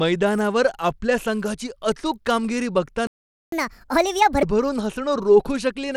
मैदानावर आपल्या संघाची अचूक कामगिरी बघताना ऑलिव्हाया भरभरून हसणं रोखू शकली